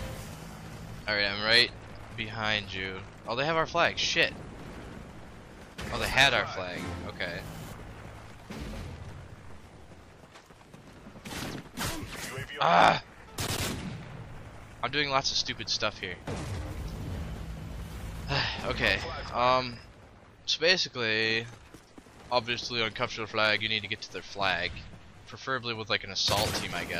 I'm right behind you. Oh, they have our flag. Shit. Oh, they had our flag. Okay. Ah! I'm doing lots of stupid stuff here. okay, um, so basically, obviously on capture flag, you need to get to their flag. Preferably with like an assault team, I